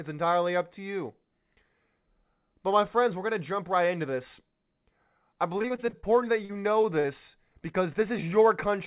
It's entirely up to you. But, my friends, we're going to jump right into this. I believe it's important that you know this because this is your country.